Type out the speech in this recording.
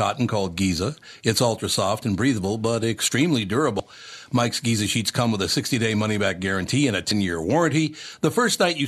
cotton called Giza. It's ultra soft and breathable, but extremely durable. Mike's Giza sheets come with a 60 day money back guarantee and a 10 year warranty. The first night you